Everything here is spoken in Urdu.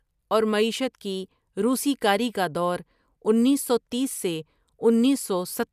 اور مشیعت کی روسی کاری کا دور انیس سو تیس سے انیس سو ستہر